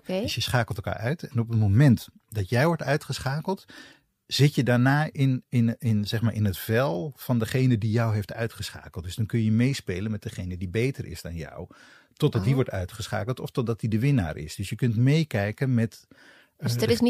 Dus je schakelt elkaar uit en op het moment dat jij wordt uitgeschakeld, zit je daarna in, in, in, zeg maar in het vel van degene die jou heeft uitgeschakeld. Dus dan kun je meespelen met degene die beter is dan jou. Totdat oh. die wordt uitgeschakeld of totdat die de winnaar is. Dus je kunt meekijken met. Dus eh, er is niet